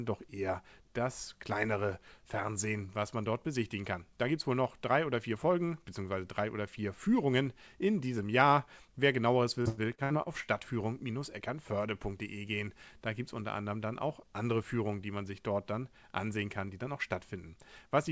doch eher das kleinere Fernsehen, was man dort besichtigen kann. Da gibt es wohl noch drei oder vier Folgen, beziehungsweise drei oder vier Führungen in diesem Jahr. Wer genaueres wissen will, kann mal auf stadtführung-eckernförde.de gehen. Da gibt es unter anderem dann auch andere Führungen, die man sich dort dann ansehen kann, die dann auch stattfinden. Was